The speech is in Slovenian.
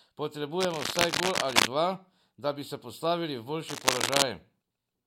Potrebujemo vsaj gol ali dva, da bi se postavili v boljši položaj.